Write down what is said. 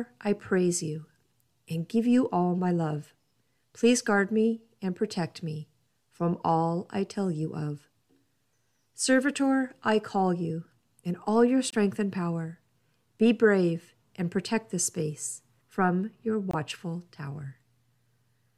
I praise you and give you all my love. Please guard me and protect me from all I tell you of. Servitor, I call you in all your strength and power. Be brave and protect the space from your watchful tower.